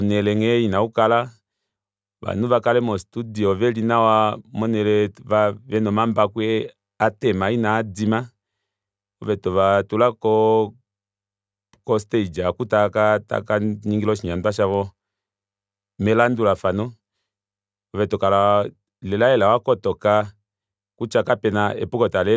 onele nghene ina okukala ovanhu vakale veli mo studio veli nawa vena omambako atema inaadima ove tovatula ko stage oku tava kaningila oshinyandwa shavo melandulafano ove tokala lela lela wakotoka kutya kapena epuko